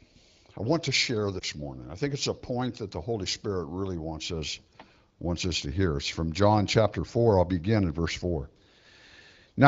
I want to share this morning. I think it's a point that the Holy Spirit really wants us wants us to hear. It's from John chapter 4. I'll begin at verse 4. Now